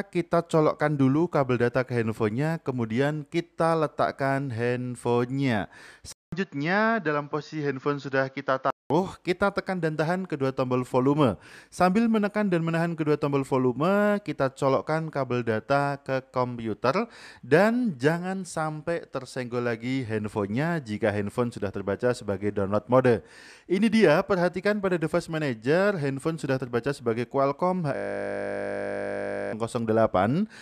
kita colokkan dulu kabel data ke handphonenya, kemudian kita letakkan handphonenya. Selanjutnya, Selanjutnya, dalam posisi handphone sudah kita taruh, kita tekan dan tahan kedua tombol volume. Sambil menekan dan menahan kedua tombol volume, kita colokkan kabel data ke komputer dan jangan sampai tersenggol lagi handphonenya jika handphone sudah terbaca sebagai download mode. Ini dia, perhatikan pada device manager, handphone sudah terbaca sebagai Qualcomm